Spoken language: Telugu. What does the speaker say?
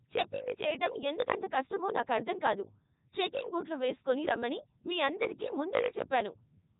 చెప్పింది చెయ్యటం ఎందుకంత కష్టమో నాకర్ధం కాదు. ట్రెకింగ్ బూట్లు వేస్కొని రమ్మని మీ అందరికీ ముందరే చెప్పాను.